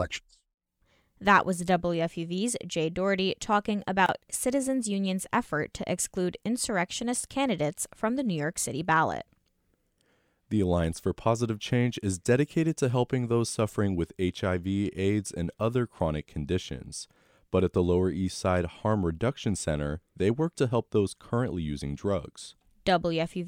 elections. That was WFUV's Jay Doherty talking about Citizens Union's effort to exclude insurrectionist candidates from the New York City ballot. The Alliance for Positive Change is dedicated to helping those suffering with HIV, AIDS, and other chronic conditions. But at the Lower East Side Harm Reduction Center, they work to help those currently using drugs. WFUV's